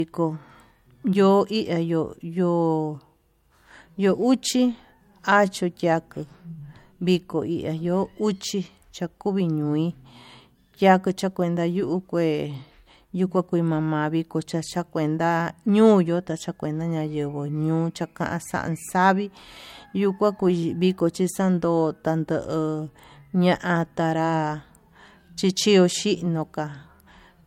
viko yo'o iya yo'o, yo'o uxhi achu yiako viko iha yo'o uxi chakuvi ñoi kaku chakuenta yuu kue yuu kua kue ma'a yuku chacha xakuenta yuñu tachakuenta nayeguo ñuu cha'a, kanxa xavii yuu kua kui viko chi xando tando ña'a tanrá chichio chino ka'a